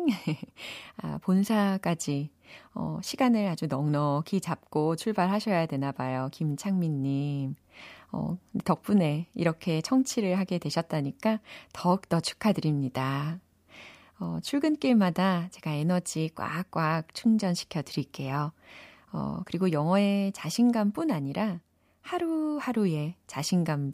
아, 본사까지 어, 시간을 아주 넉넉히 잡고 출발하셔야 되나 봐요. 김창민님. 어, 덕분에 이렇게 청취를 하게 되셨다니까 더욱더 축하드립니다. 어, 출근길마다 제가 에너지 꽉꽉 충전시켜 드릴게요. 어, 그리고 영어의 자신감 뿐 아니라 하루하루의 자신감도